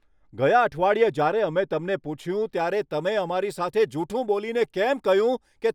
ગયા અઠવાડિયે જ્યારે અમે તમને પૂછ્યું ત્યારે તમે અમારી સાથે જૂઠું બોલીને કેમ કહ્યું કે